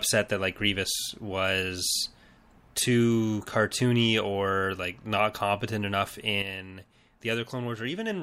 upset that like Grievous was too cartoony or like not competent enough in the other Clone Wars or even in